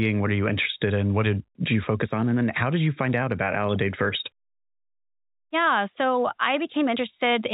What are you interested in? What did, you focus on? And then how did you find out about Aledade first? Yeah. So I became interested